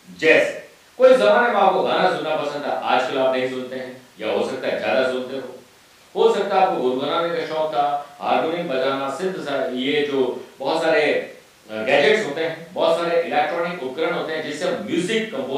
जैसे कोई जमाने में आपको गाना सुनना पसंद था आजकल आप नहीं सुनते हैं या हो सकता है ज्यादा सुनते हो हो सकता है आपको गुनगुनाने का शौक था हारमोनियम बजाना सिंथ ये जो बहुत सारे गैजेट्स होते हैं बहुत सारे इलेक्ट्रॉनिक उपकरण होते हैं जिससे हम म्यूज़िक कंपोज